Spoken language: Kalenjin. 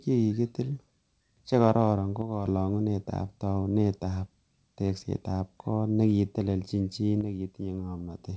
che kikitil che kooron ko kolungunet ak taunet ab teksetab got nekitelelchin chi nekitinye ngomnot.